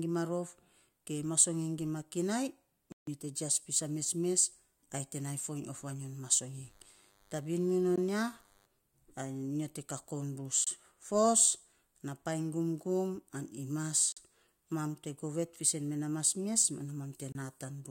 gima rof ge masonging gima kinai nyo te jiats pis a mesmes ai te nai foiny of vanyon masonging, tabin minon ya, ai nyo te kakoun bus fos, an painy gumgum, an imas, mam te govet fiisen mena, mesmes mam te naa tan